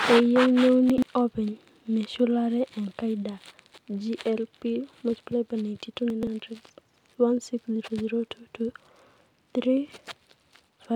eyieu neuni oopeny meshulare enkai daa, GLP×92 900 16002-3